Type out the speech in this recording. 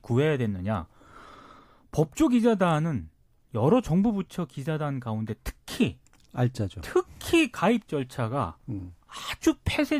구해야 됐느냐. 법조 기자단은 여러 정부 부처 기자단 가운데 특히 알짜죠. 특히 가입 절차가 음. 아주